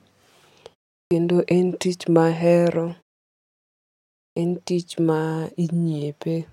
kendo en tich ma ahero, en tich ma inyiepe